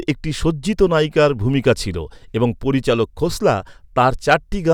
একটি সজ্জিত নায়িকার ভূমিকা ছিল এবং পরিচালক খোসলা তাঁর চারটি